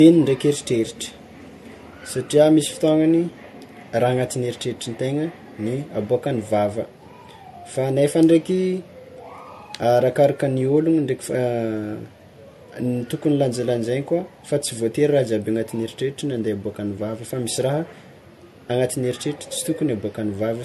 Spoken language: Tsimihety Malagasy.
fiteny ndraiky eritreritra, satria misy fotoanany igny raha agnatin'ny eritreritritegna ny aboakan'ny vava, fa nefany ndraiky arakaraka ny ologno ndraiky fa ny tokony lanjalanjainy koa fa tsy voatery raha jiaby agnatin'ny eritreritra ny ande aboakan'ny vava fa misy raha agnatin'ny eritreritra tsy tokony aboakan'ny vava